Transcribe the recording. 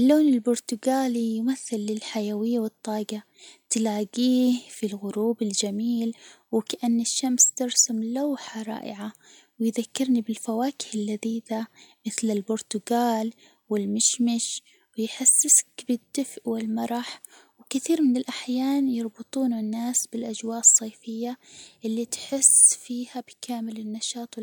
اللون البرتجالي يمثل الحيوية والطاجة، تلاجيه في الغروب الجميل وكأن الشمس ترسم لوحة رائعة، ويذكرني بالفواكه اللذيذة مثل البرتجال والمشمش، ويحسسك بالدفء، والمرح ، وكثير من الأحيان يربطونه الناس بالأجواء الصيفية اللي تحس فيها بكامل النشاط